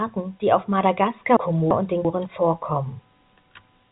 Arten, die auf Madagaskar und den Komoren vorkommen.